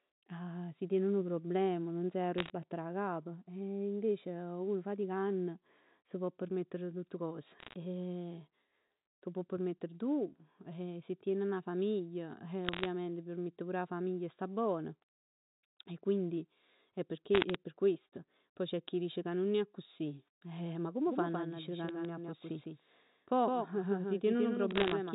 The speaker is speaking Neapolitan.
Si tien nu problema nun saje arò sbattere 'a cap. Invece uno faticann s' pò permettere tutt cos, t' può permettere tu e si tien 'na famiglia, eh ovviamente permiett pur 'a famiglia 'e sta bona. Quindi è perchè, è per questo. Poi c'è chi dice ca nun è accussì, ma come fanno a dicere che nun è accussì? Pò si tien nu problem 'a chi